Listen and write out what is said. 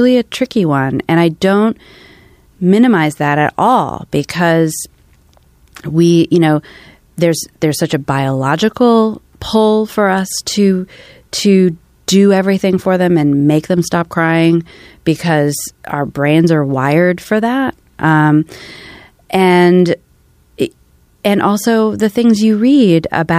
a tricky one. And I don't minimize that at all because we, you know, there's there's such a biological pull for us to to do everything for them and make them stop crying because our brains are wired for that. Um, and and also the things you read